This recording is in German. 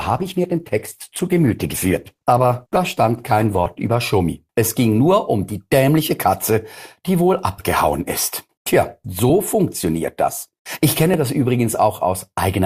habe ich mir den Text zu Gemüte geführt. Aber da stand kein Wort über Schumi. Es ging nur um die dämliche Katze, die wohl abgehauen ist. Tja, so funktioniert das. Ich kenne das übrigens auch aus eigener